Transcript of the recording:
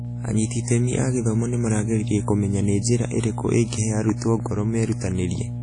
anyiti itemi a gĩthomo nĩmarageria kũmenya nĩ njĩra irĩkũ ĩngĩhe arutwo ngoro merutanĩrie.